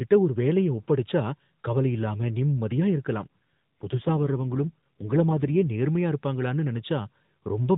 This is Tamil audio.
ஒரு வேலைய ஒப்படைச்சா கவலை இல்லாம நிம்மதியா இருக்கலாம். புதுசா வர்றவங்களும் உங்கள மாதிரியே நேர்மையா இருப்பாங்களானு நினைச்சா ரொம்ப